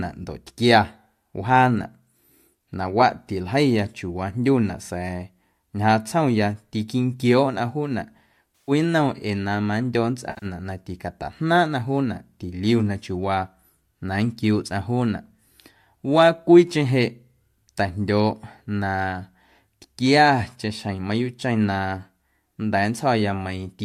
ndoꞌ tquia wjaanaꞌ nawaꞌ tiljeiya chiuuwaa jndyunaꞌ sa̱a̱ ñjaaⁿ tsjomya tiquinquiooꞌ nnꞌaⁿ juunaꞌ cwii nnom ee na mandyo nntsꞌaanaꞌ na ticatajnaaⁿꞌna juunaꞌ tiliuna chiuuwaa na nnquiuuꞌ tsꞌaⁿ juunaꞌ, waa cwiicheⁿ jeꞌ ta̱jndyooꞌ na tquiacheⁿ xjeⁿ mayuuꞌcheⁿ na nnda̱a̱ nntsjo̱ya meiiⁿ